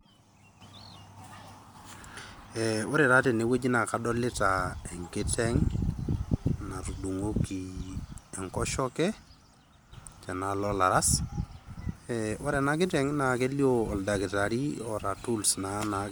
eh, ore taa tenewueji naa kadolita enkiteng natudung'oki enkoshoke tenaalo olaras, ore ena kiteng naa kelio oldakitari oota tools naa naagira